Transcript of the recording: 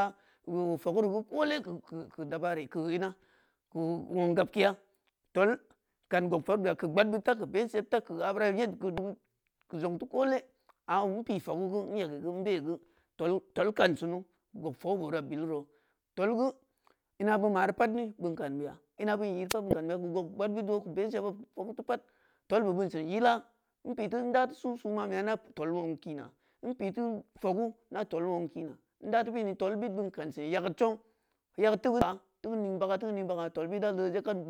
gu fogeuru kole keu dabara keu-keu dabare keu ina keu wong gab keya tool kan gog fogeubeya keu gbaad bud ta keu bensiyebta keu a bura yed keu dandururi zong teu kole a wuin pi’i fogu geu in egi geu in bei geu tool tool kan suni keu gog fogu begura beliru tool geu ina beun mari pat ne bin kan beuya ina beun yiri pat ne kan beuya ina beun yiri pat beun kan beuya keu gog gbaad buddo keu bensi yebba keu fogeu teu pat tool beube sin yila in pi teu nda teu susu man bey aida tool wong kina ida ten beni tool bid bein kansi yagad song yagad teu kein baga-teu kein ning baga-teu kein ning baga tool bid da leeje kad